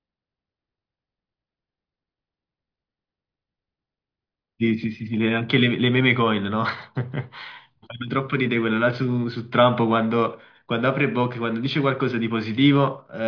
Sì, sì, sì, sì, le- anche le, le meme coin, no? Fanno troppo ridere quello là su, su Trump quando, quando apre bocca, quando dice qualcosa di positivo,